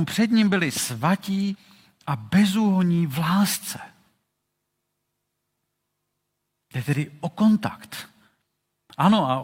před ním byli svatí a bezúhoní v lásce. Jde tedy o kontakt. Ano, a